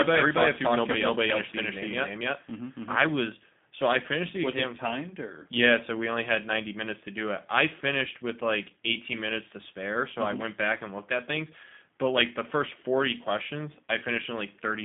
of everybody I've talked to, nobody else finished the exam yet. Mm-hmm. I was. So I finished the was exam. timed or? Yeah, so we only had 90 minutes to do it. I finished with like 18 minutes to spare, so mm-hmm. I went back and looked at things. But like the first 40 questions, I finished in like 30